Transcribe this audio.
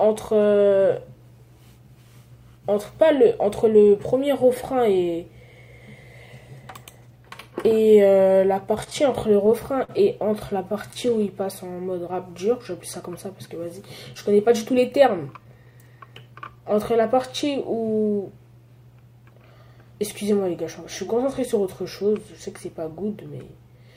entre... Euh, entre, pas le, entre le premier refrain et... Et euh, la partie entre le refrain et entre la partie où il passe en mode rap dur, je ça comme ça parce que vas-y, je connais pas du tout les termes entre la partie où. Excusez-moi les gars, je suis concentré sur autre chose. Je sais que c'est pas good, mais.